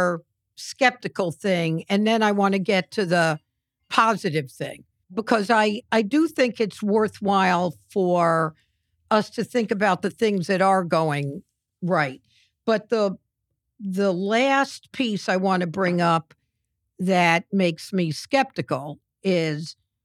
skeptical thing, and then I want to get to the positive thing because I, I do think it's worthwhile for us to think about the things that are going right. But the the last piece I want to bring up that makes me skeptical is